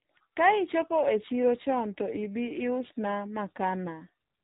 ka ichopo e chiro chon to ibi iusna makaa na